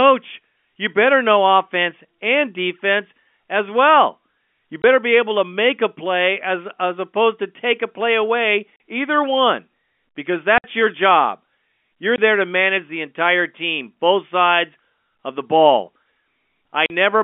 coach. You better know offense and defense as well. You better be able to make a play as as opposed to take a play away, either one, because that's your job. You're there to manage the entire team, both sides of the ball. I never